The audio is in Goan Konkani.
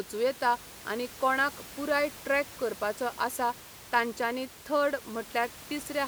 वचूं येता आनी कोणाक पुराय ट्रेक करपाचो आसा तांच्यानी थर्ड म्हटल्यार तिसरे